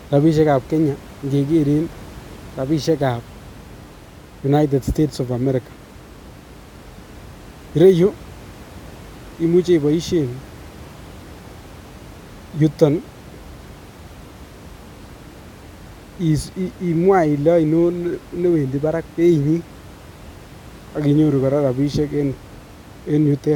rabishekab Kenya ng'e keren rabishekab United State of America, ireyuu imuche iboishen yuton imwaa ilee ainon newendi barak beinyin ak inyoru kora rabishek en yutet.